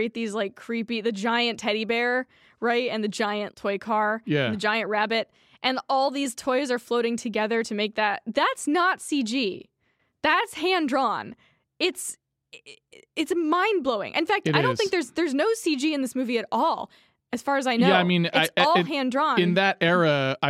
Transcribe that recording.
these like creepy the giant teddy bear right and the giant toy car yeah the giant rabbit and all these toys are floating together to make that that's not cg that's hand drawn it's it's mind blowing. In fact, it I don't think there's there's no CG in this movie at all as far as I know. Yeah, I mean, it's I, all hand drawn. In that era, I'm